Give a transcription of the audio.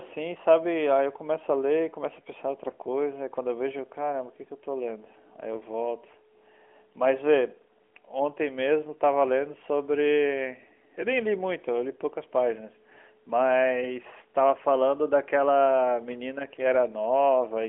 assim, sabe? Aí eu começo a ler, começo a pensar em outra coisa, aí quando eu vejo, caramba, o que que eu tô lendo? Aí eu volto. Mas vê, ontem mesmo tava lendo sobre. Eu nem li muito, eu li poucas páginas. Mas tava falando daquela menina que era nova e